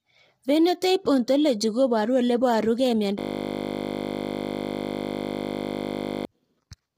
Phenotype ontology koporu ole iparukei miondo